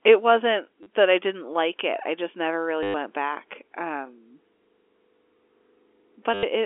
it wasn't that I didn't like it. I just never really went back. Um, but it, it